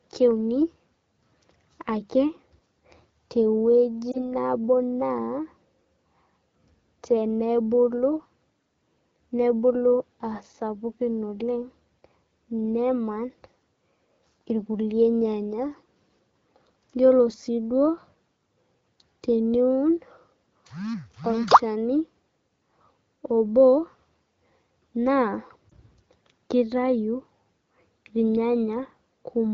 kwuni ake tewueji nabo na tenebulu nebulu aa sapukin oleng nemany irkulie nyanya yiolo teniun olchani obo na kitau irnyanya kumok.